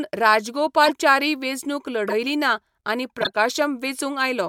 राजगोपालचारी वेंचणूक लढयली ना आनी प्रकाशम वेंचून आयलो.